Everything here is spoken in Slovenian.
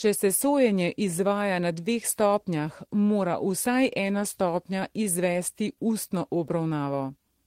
Če se sojenje izvaja na dveh stopnjah mora vsaj ena stopnja izvesti ustno obravnavo.